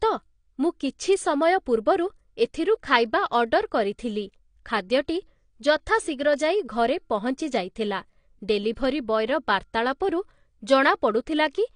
ତ ମୁଁ କିଛି ସମୟ ପୂର୍ବରୁ ଏଥିରୁ ଖାଇବା ଅର୍ଡ଼ର କରିଥିଲି ଖାଦ୍ୟଟି ଯଥାଶୀଘ୍ର ଯାଇ ଘରେ ପହଞ୍ଚି ଯାଇଥିଲା ଡେଲିଭରୀ ବୟର ବାର୍ତ୍ତାଳପରୁ ଜଣାପଡ଼ୁଥିଲା କି